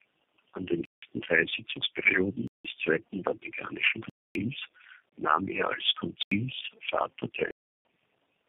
An den ersten drei Sitzungsperioden des Zweiten Vatikanischen Konzils nahm er als Konzilsvater teil.